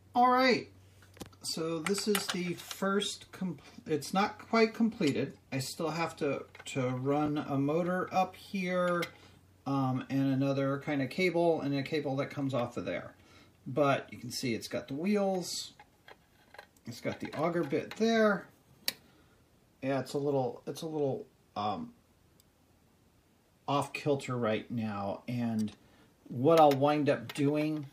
All right, so this is the first, it's not quite completed. I still have to, to run a motor up here, um, and another kind of cable and a cable that comes off of there. But you can see it's got the wheels, it's got the auger bit there. Yeah, it's a little, it's a little um, off kilter right now. And what I'll wind up doing